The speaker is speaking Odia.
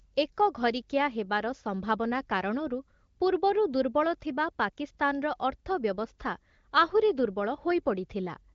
ଏକଘରିକିଆ ହେବାର ସମ୍ଭାବନା କାରଣରୁ ପୂର୍ବରୁ ଦୁର୍ବଳଥିବା ପାକିସ୍ତାନର ଅର୍ଥବ୍ୟବସ୍ଥା ଆହୁରି ଦୁର୍ବଳ ହୋଇପଡ଼ିଥିଲା ।